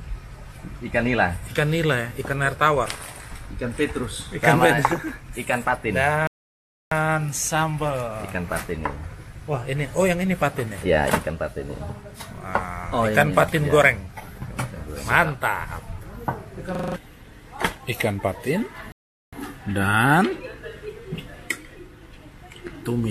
ikan nila, ikan nila, ya, ikan air tawar, ikan petrus, ikan petrus, ikan patin, dan sambal. Ikan patin. Wah ini, oh yang ini patin ya? Ya ikan patin oh, iya, iya. ikan patin goreng. Mantap ikan patin dan tumis